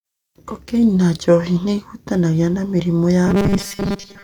kokaini na njohi nĩ ũhutanagio na mĩrimũ ya meciria.